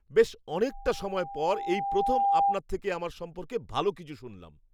বেশ অনেকটা সময়ের পর এই প্রথম আপনার থেকে আমার সম্পর্কে ভালো কিছু শুনলাম!